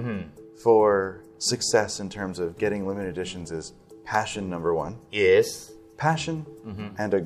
-hmm. for success in terms of getting limited editions is passion, number one. Yes. Passion mm -hmm. and a